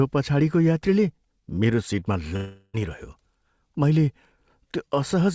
पछाडिको यात्रीले मेरो सिटमा हानिरह्यो। मैले त्यो असहज